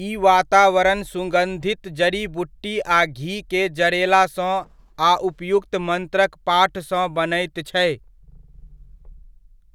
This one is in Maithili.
ई वातावरण सुगन्धित जड़ी बूटी आ घी के जरेला सँ आ उपयुक्त मन्त्रक पाठ सँ बनैत छै।